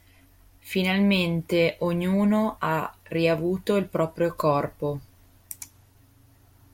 Finalmente ognuno ha riavuto il proprio corpo.